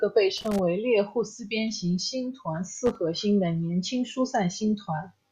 个被称为猎户四边形星团四合星的年轻疏散星团。